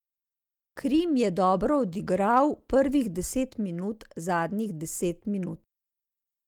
Krim je dobro odigral prvih deset minut zadnjih deset minut.